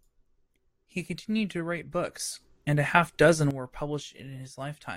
He continued to write books, and a half dozen were published in his lifetime.